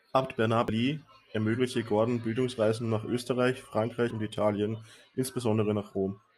Abt Bernhard Baillie ermöglichte Gordon Bildungsreisen nach Österreich, Frankreich und Italien, insbesondere nach Rom.